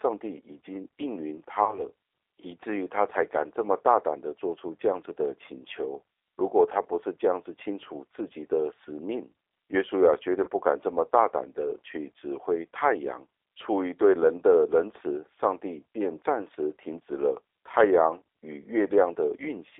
上帝已经应允他以至于他才敢这么大胆地做出这样子的请求。如果他不是这样子清楚自己的使命，约书亚绝对不敢这么大胆的去指挥太阳。出于对人的仁慈，上帝便暂时停止了太阳与月亮的运